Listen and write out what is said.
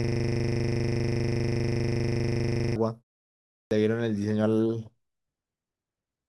agua le dieron el diseño